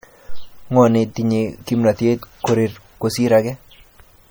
Ngone tinyei kimnatet koreri kosir age?